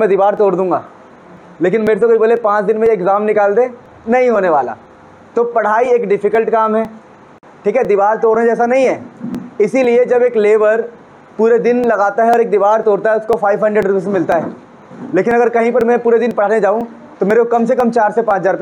में दीवार तोड़ दूंगा लेकिन मेरे से कोई बोले पाँच दिन में एग्ज़ाम निकाल दे नहीं होने वाला तो पढ़ाई एक डिफ़िकल्ट काम है ठीक है दीवार तोड़ने जैसा नहीं है इसीलिए जब एक लेबर पूरे दिन लगाता है और एक दीवार तोड़ता है उसको फाइव हंड्रेड रुपीज़ मिलता है लेकिन अगर कहीं पर मैं पूरे दिन पढ़ने जाऊँ तो मेरे को कम से कम चार से पाँच हज़ार रुपये